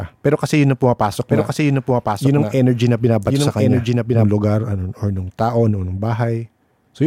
Pero kasi yun ang pumapasok na, yun ang energy na binabato sa kanya nung lugar ano, or nung tao, nung, nung bahay. So